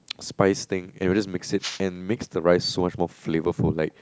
spice thing and we just mix it and it makes the rice so much more flavourful like